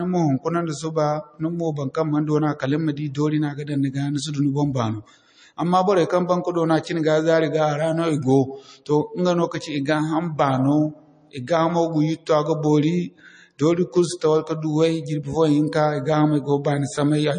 ni mo hiŋkuna nda suba, ni mo baŋkaŋ man doona kala ni ma di doori na ga daŋ ni ga ni si du ni boŋ baano. Amma borey kaŋ baŋ ka doona cin ga zaari ga a ra no i go toh iŋga no kaci i gaa ham baano. I gaa hamo ga yuttu a ga boori, doori kul si tara ka duway jirbi fo i hiŋka i gaa hamay go baani samay a